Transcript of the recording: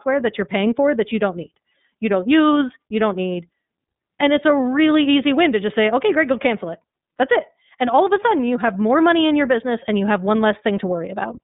that you're paying for that you don't need, you don't use, you don't need. And it's a really easy win to just say, okay, Greg, go cancel it. That's it. And all of a sudden, you have more money in your business and you have one less thing to worry about.